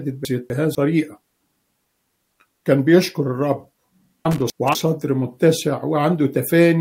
بهذه الطريقه كان بيشكر الرب وعنده صدر متسع وعنده تفاني